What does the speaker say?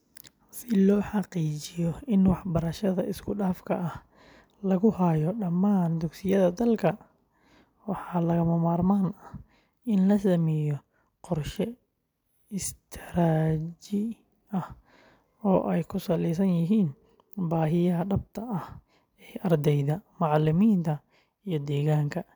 Si loo xaqiijiyo in waxbarashada isku-dhafka ah lagu hayo dhammaan dugsiyada dalka, waxaa lagama maarmaan ah in la sameeyo qorshe istaraatiiji ah oo ay ku saleysan yihiin baahiyaha dhabta ah ee ardayda, macallimiinta, iyo deegaanka,